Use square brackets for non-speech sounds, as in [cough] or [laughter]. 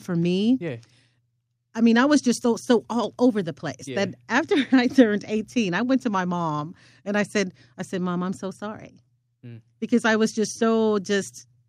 for me. Yeah. I mean, I was just so so all over the place yeah. that after [laughs] I turned 18, I went to my mom and I said, I said, Mom, I'm so sorry. Mm. Because I was just so just